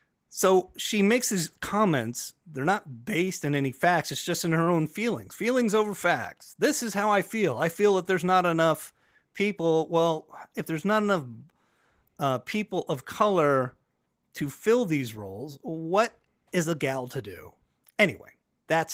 so she makes these comments. They're not based in any facts. It's just in her own feelings. Feelings over facts. This is how I feel. I feel that there's not enough people. Well, if there's not enough uh, people of color to fill these roles, what is a gal to do? Anyway, that's